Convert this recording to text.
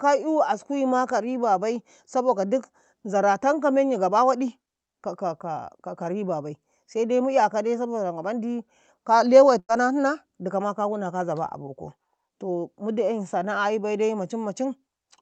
ka "yu askuima ka bai doma cintau nzarataka menyi giɗka bai sai daimu "yakaudomacin lewai tika na nhina dika ma ka nhinaka zabe a bokau. mu da "yan askui bai dai macin macin